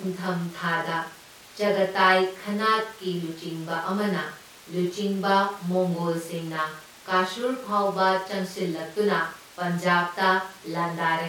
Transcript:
ꯢꯪꯊꯝ ꯊꯥꯗ, ꯆꯒꯇꯥꯏ ꯈꯥꯅꯥꯠꯀꯤ ꯂꯨꯆꯤꯡꯕ ꯑꯃꯅ ꯂꯨꯆꯤꯡꯕ ꯃꯣꯡꯒꯣꯜꯁꯤꯡꯅ ꯀꯥꯁꯨꯔ ꯐꯥꯎꯕ ꯆꯪꯁꯤꯜꯂꯛꯇꯨꯅ ꯄꯟꯖꯥꯕꯇ ꯂꯥꯟꯗꯥꯔꯛꯈꯤ꯫